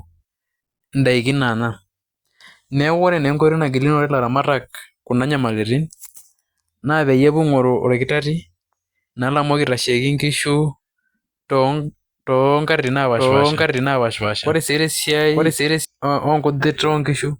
indaikin naanya. Neeku ore naa enkoitoi nagilunore ilaramatak kuna nyamaliti naa peyie epuo aing'oru oritar'rri, naa lamoki aitasheki inkishu too nkatitin napaashipaasha. Kore sii te siai oo ng'ujit oo nkishu,